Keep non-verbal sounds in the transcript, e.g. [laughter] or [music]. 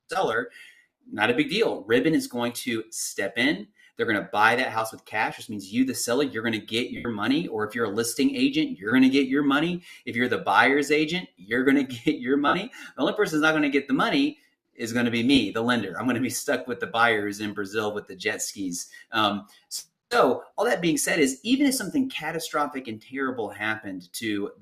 seller, not a big deal. Ribbon is going to step in. They're going to buy that house with cash, which means you, the seller, you're going to get your money. Or if you're a listing agent, you're going to get your money. If you're the buyer's agent, you're going [laughs] to get your money. The only person that's not going to get the money is going to be me, the lender. I'm going to be stuck with the buyers in Brazil with the jet skis. Um, so, all that being said, is even if something catastrophic and terrible happened to